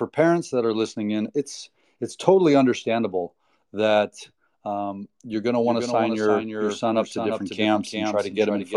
for parents that are listening in, it's it's totally understandable that um, you're going to want to sign your your son up to different camps and try to get him in front